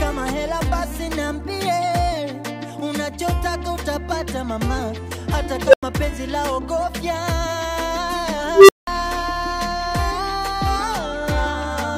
kama hela basi niambie, unachotaka utapata mama, hata kama penzi lao gofya